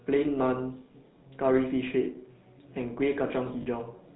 Plain Naan Curry Fish Head and Kueh Kacang Hijau